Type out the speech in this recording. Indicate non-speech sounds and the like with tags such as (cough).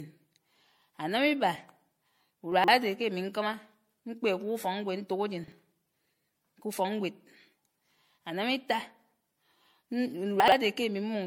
Ánám íba, uruá dé k'ámi ñkámá mkpè ákuk ufókñgwed ñntokágen k'ufokñgwed. Ánam íta (unintelligible) uruá dé k'ámi mmò